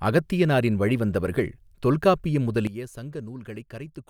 அகத்தியனாரின் வழி வந்தவர்கள் தொல்காப்பியம் முதலிய சங்க நூல்களைக் கரைத்துக்